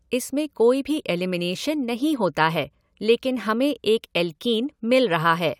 इसमें कोई भी एलिमिनेशन नहीं होता है लेकिन हमें एक एल्कीन मिल रहा है।